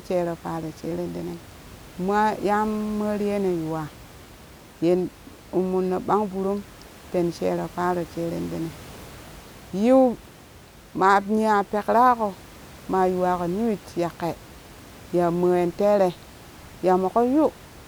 shera paro sherende nem moa yan mori yene yuwa yen in manno ɓan vurun pen shero paro sherendene yiu maa yi ma pekrako ma yuwako niwit yake ya mon tere ya moke yu